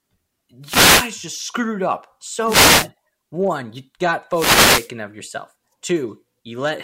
"You guys just screwed up so mm-hmm. bad. One, you got photos taken of yourself. Two, you let